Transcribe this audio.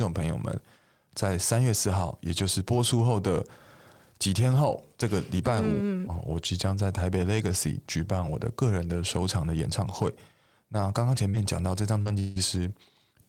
众朋友们，在三月四号，也就是播出后的几天后，这个礼拜五啊，我即将在台北 Legacy 举办我的个人的首场的演唱会。那刚刚前面讲到，这张专辑实